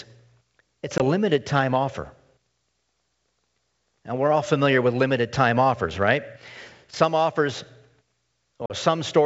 it's a limited time offer. And we're all familiar with limited time offers, right? Some offers or some stores